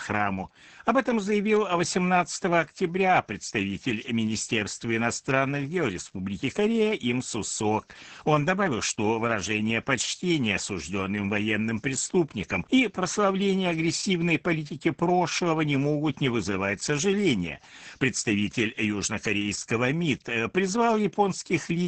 храму. Об этом заявил 18 октября представитель Министерства иностранных дел Республики Корея Им Сусок. Он добавил, что выражение почтения осужденным военным преступникам и прославление агрессивной политики прошлого не могут не вызывать сожаления. Представитель южнокорейского МИД э, призвал японских